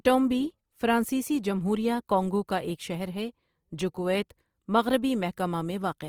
ایٹؤمبی فرانسیسی جمہوریہ کانگو کا ایک شہر ہے جو کؤیت مغربی محکمہ میں واقع